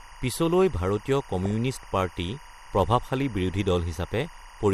পিছলৈ ভাৰতীয় communist party প্ৰভাৱশালী বিৰোধী দল হিচাপে